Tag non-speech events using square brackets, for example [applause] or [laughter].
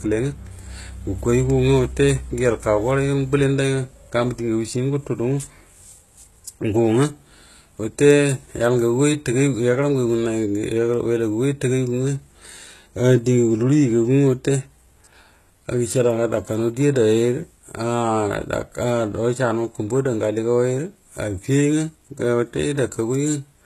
gəkəle ngwe guə kuay gu angwaw ngwə goal gari ningi bəlin day ngwə gamu diengagu ciengwa gətudulu ngwə gu ngwo wute ya’al nagu go yagəram ngagu ngannay wela guga yəlo guə diengagu ngwə gulure yəgaguwate grciadan ga dakaunaw die adayyarə [unintelligible] do coandu kumbuə adan nnga ali gau ayrə affiyyara ga wate yəda kau gway ngwə